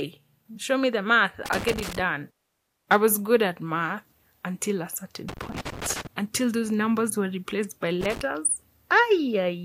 show me the math, I'll get it done. I was good at math until a certain point, until those numbers were replaced by letters ay, ay,